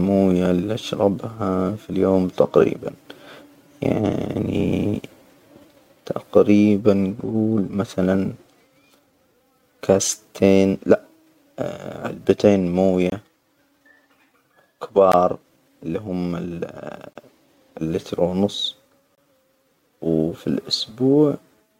المويه اللي أشربها في اليوم تقريبا. يعني تقريبا ، نجول مثلا، كاستين لأ، علبتين مويه كبار إللي هم ال اللتر ونص، وفي الأسبوع